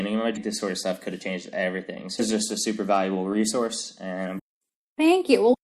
of my think this sort of stuff could have changed everything. this is just a super valuable resource, and I'm Thank you. Well,